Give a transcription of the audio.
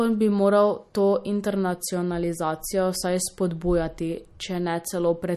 bi moral to internacionalizacijo vsaj spodbujati, če ne celo